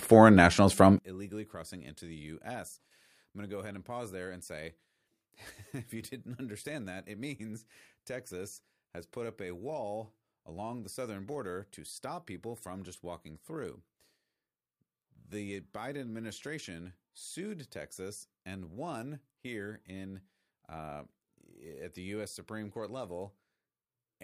foreign nationals from illegally crossing into the U.S. I'm going to go ahead and pause there and say, if you didn't understand that, it means Texas has put up a wall along the southern border to stop people from just walking through the Biden administration sued Texas and won here in uh, at the U.S. Supreme Court level,